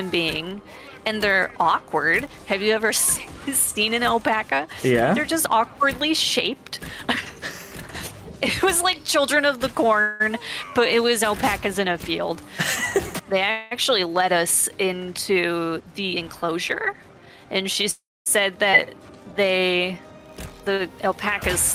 being, and they're awkward. Have you ever seen an alpaca? Yeah. They're just awkwardly shaped. it was like Children of the Corn, but it was alpacas in a field. they actually led us into the enclosure, and she said that they the alpacas